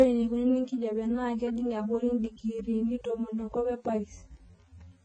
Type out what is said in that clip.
eneikununo enkijiape naakejing' abori ndikiriini tomon tenkop e paris